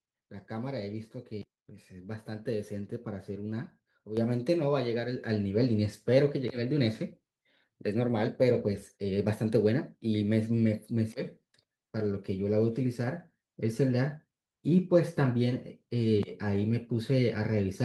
La cámara he visto que pues, es bastante decente para hacer una. Obviamente no va a llegar al, al nivel, ni espero que llegue al de un S, es normal, pero pues eh, es bastante buena y me, me, me sirve para lo que yo la voy a utilizar, el celular. Y pues también eh, ahí me puse a revisar